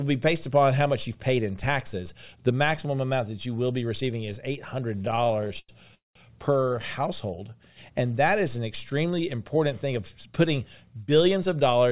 will be based upon how much you've paid in taxes. The maximum amount that you will be receiving is $800 per household. And that is an extremely important thing of putting billions of dollars